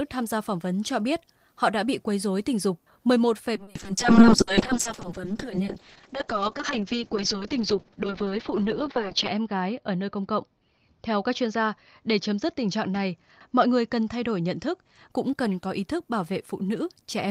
tham gia phỏng vấn cho biết họ đã bị quấy rối tình dục. 11,7% nam giới tham gia phỏng vấn thừa nhận đã có các hành vi quấy rối tình dục đối với phụ nữ và trẻ em gái ở nơi công cộng. Theo các chuyên gia, để chấm dứt tình trạng này, mọi người cần thay đổi nhận thức, cũng cần có ý thức bảo vệ phụ nữ, trẻ em